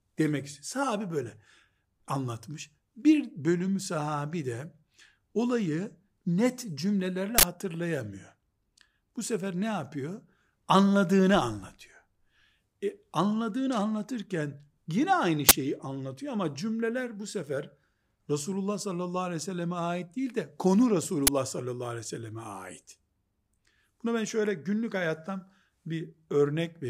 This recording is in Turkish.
demek istiyor. Sahabi böyle anlatmış. Bir bölümü sahabi de olayı net cümlelerle hatırlayamıyor. Bu sefer ne yapıyor? Anladığını anlatıyor. E, anladığını anlatırken yine aynı şeyi anlatıyor ama cümleler bu sefer Resulullah sallallahu aleyhi ve selleme ait değil de konu Resulullah sallallahu aleyhi ve selleme ait. Buna ben şöyle günlük hayattan bir örnek